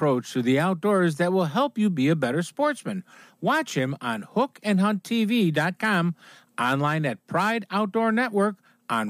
approach to the outdoors that will help you be a better sportsman. Watch him on hookandhunttv.com, online at Pride Outdoor Network, on